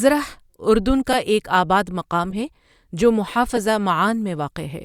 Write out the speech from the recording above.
Udhruh اردن کا ایک آباد مقام ہے جو محافظہ معان میں واقع ہے